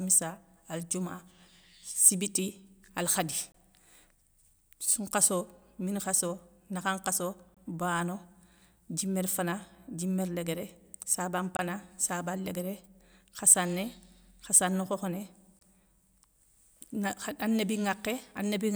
alkhamssa, aldjouma. sibiti. alkhadi. Sounkhass, mini khasso. nakhan nkhasso, bano, djimérfana, djimér léguéré, saba mpana, saba léguéré, khassané, khassané khokhoné, anabi nŋwakhé. anabi